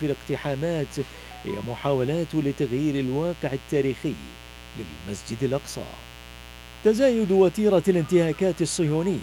الاقتحامات هي محاولات لتغيير الواقع التاريخي للمسجد الاقصى تزايد وتيرة الانتهاكات الصهيونية